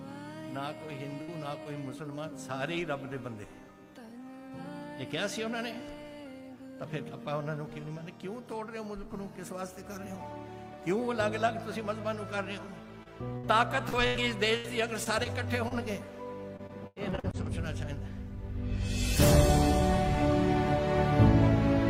ਨਾ ਕੋਈ ਹਿੰਦੂ ਨਾ ਕੋਈ ਮੁਸਲਮਾਨ ਸਾਰੇ ਹੀ ਰੱਬ ਦੇ ਬੰਦੇ ਇਹ ਕਿਹਾ ਸੀ ਉਹਨਾਂ ਨੇ ਤਾਂ ਫਿਰ ਆਪਾਂ ਉਹਨਾਂ ਨੂੰ ਕਿਉਂ ਮੰਨ ਕਿਉਂ ਤੋੜ ਰਹੇ ਹੋ ਮੁਲਕ ਨੂੰ ਕਿਸ ਵਾਸਤੇ ਕਰ ਰਹੇ ਹੋ ਕਿਉਂ ਅਲੱਗ-ਅਲੱਗ ਤੁਸੀਂ ਮਜ਼ਬਾਂ ਨੂੰ ਕਰ ਰਹੇ ਹੋ ਤਾਕਤ ਹੋਏਗੀ ਇਸ ਦੇਸ਼ ਦੀ ਅਗਰ ਸਾਰੇ ਇਕੱਠੇ ਹੋਣਗੇ ਇਹ ਇਹਨਾਂ ਨੂੰ ਸੋਚਣਾ ਚਾਹੀਦਾ